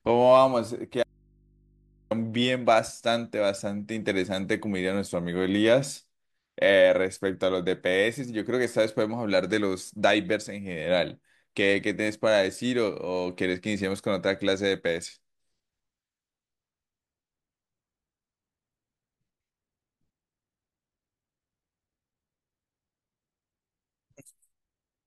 ¿cómo vamos? Quedamos conversación bien bastante, bastante interesante, como diría nuestro amigo Elías, eh, respecto a los DPS. Yo creo que esta vez podemos hablar de los divers en general. ¿Qué, qué tienes para decir o, o quieres que iniciemos con otra clase de DPS?